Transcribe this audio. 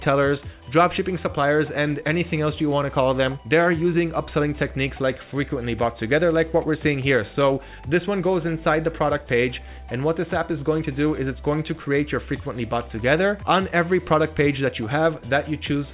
retailers, dropshipping suppliers, and anything else you want to call them, they are using upselling techniques like frequently bought together, like what we're seeing here. So this one goes inside the product page. And what this app is going to do is it's going to create your frequently bought together on every product page that you have that you choose